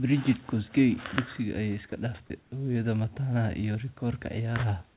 Brigid Kosgei: dugsiga ayey iskadafte, hooyada mataanaha iyo rikoorka ciyaaraha